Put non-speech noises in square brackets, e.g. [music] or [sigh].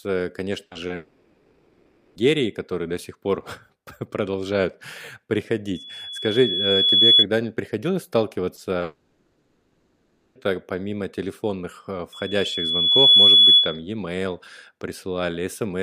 конечно же, Нигерии, которые до сих пор [laughs] [laughs] продолжают приходить. Скажи, э, тебе когда-нибудь приходилось сталкиваться чем-то помимо телефонных э, входящих звонков? Может быть, там e-mail присылали,